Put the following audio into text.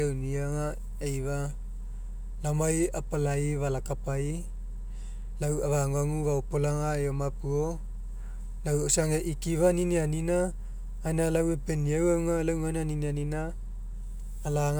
eaunia aga eifa, laomai apalai lau efau aguagu faopolaga eoma puo lau isa ega ikifa niniani gaina lau epeniau aga lau gaina ninianina lagai